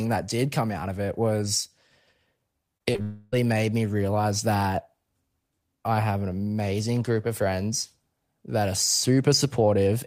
that did come out of it was it really made me realize that I have an amazing group of friends that are super supportive.